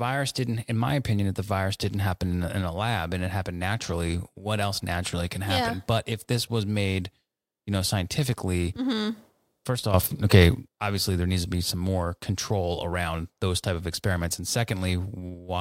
virus didn't, in my opinion, if the virus didn't happen in a, in a lab and it happened naturally, what else naturally can happen? Yeah. But if this was made, you know, scientifically, mm-hmm. first off, okay, obviously there needs to be some more control around those type of experiments, and secondly, why